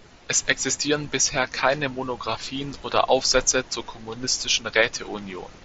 Es existieren bisher keine Monographien oder Aufsätze zur Kommunistischen Räte-Union.